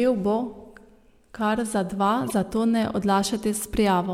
bo kar za dva, zato ne odlašajte s prijavo!